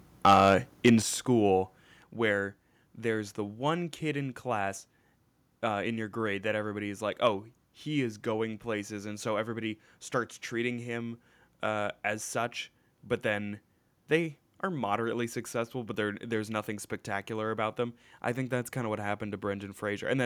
uh, in school where there's the one kid in class uh, in your grade that everybody is like, oh, he is going places, and so everybody starts treating him uh, as such. But then they are moderately successful, but there's nothing spectacular about them. I think that's kind of what happened to Brendan Fraser. And